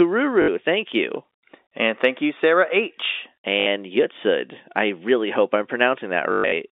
Kururu, thank you, and thank you, Sarah H and Yutsud. I really hope I'm pronouncing that right.